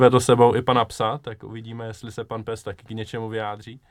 sebou i pana psa, tak uvidíme, jestli se pan pes taky k něčemu vyjádří.